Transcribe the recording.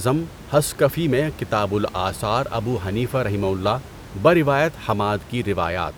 اعظم حَصکَفی میں کتابُ الآثار ابو حنیفہؒ، بروایت حماد کی روایات